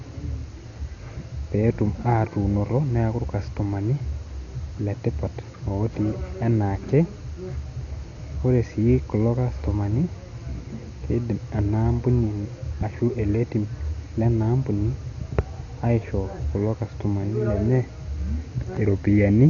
pee etum atuunoto neeku ilkastomani le tipat otii enaake ore sii kulo kastomani keidim keidim enaa ampuni ashuu ele tim lenaa ampuni aisho kulo kastomani lenye ropiyiani